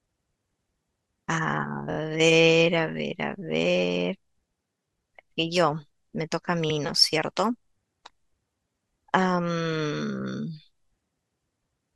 A ver, a ver, a ver. Que yo, me toca a mí, ¿no es cierto? Am,